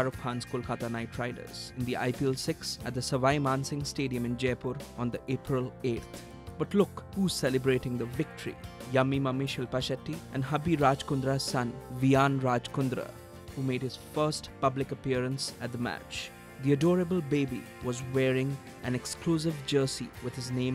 Rukh Khan's Kolkata Knight Riders in the IPL 6 at the Sawai Mansingh Stadium in Jaipur on the April 8th. But look who's celebrating the victory. Yummy Mummy Shilpa Shetty and hubby Raj Kundra's son, Viaan Raj Kundra, who made his first public appearance at the match. The adorable baby was wearing an exclusive jersey with his name